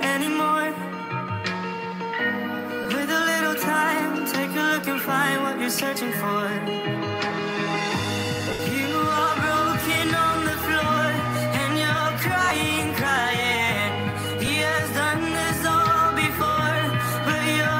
searching for. You are broken on the floor, and you're crying, crying. He has done this all before, but you're